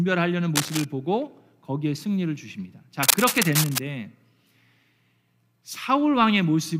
분별하려는 모습을 보고 거기에 승리를 주십니다. 자, 그렇게 됐는데 사울 왕의 모습이